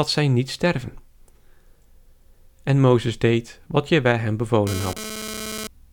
zij niet sterven. En Mozes deed wat Jewij hem bevolen had.